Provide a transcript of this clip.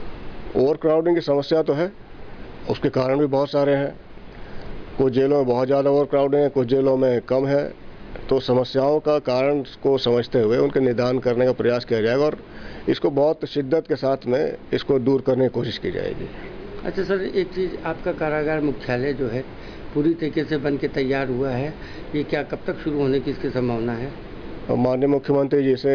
over crowding की समस्या तो है उसके कारण भी बहुत सारे हैं कुछ जेलों में बहुत ज़्यादा ओवर क्राउडिंग है कुछ जेलों में कम है तो समस्याओं का कारण को समझते हुए उनके निदान करने का प्रयास किया जाएगा और इसको बहुत शिद्दत के साथ में इसको दूर करने की कोशिश की जाएगी अच्छा सर एक चीज़ आपका कारागार मुख्यालय जो है पूरी तरीके से बन के तैयार हुआ है ये क्या कब तक शुरू होने की इसकी संभावना है माननीय मुख्यमंत्री जी से